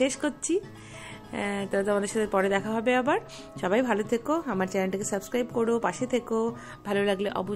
শেষ করছি তো তোমাদের সাথে পরে দেখা হবে আবার সবাই ভালো থেকো আমার চ্যানেলটাকে সাবস্ক্রাইব করো পাশে থেকো ভালো লাগলে